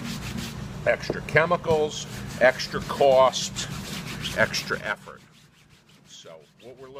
extra chemicals, extra cost, extra effort. So what we're